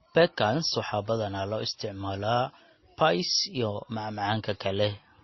Pecans waxaa badanaa loo isticmaalaa pies iyo macmacaanka kale.